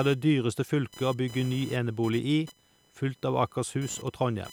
det dyreste fylket å bygge ny enebolig i, fulgt av Akershus og Trondheim.